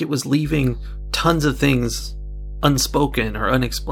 it was leaving tons of things unspoken or unexplained